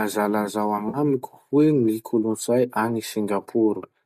lazalazao agnamiko hoe ny kolotsay agny Singapour?